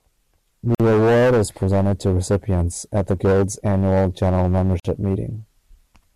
The award is presented to recipients at the Guild's annual general membership meeting.